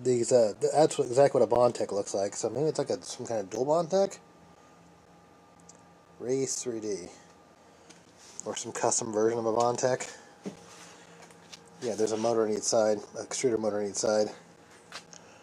These uh, that's what, exactly what a Bondtech looks like. So maybe it's like a some kind of dual Bondtech. Race 3D or some custom version of a Bondtech. Yeah, there's a motor on each side, a extruder motor on each side.